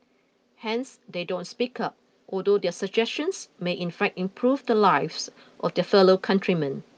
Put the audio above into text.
hence they don't speak up although their suggestions may in fact improve the lives of their fellow countrymen